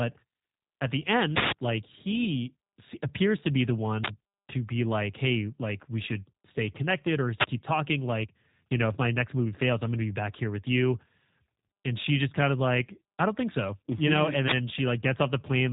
but at the end, like he appears to be the one to be like, hey, like we should stay connected or keep talking. Like, you know, if my next movie fails, I'm going to be back here with you. And she just kind of like, I don't think so, you know? Mm-hmm. and then she like gets off the plane,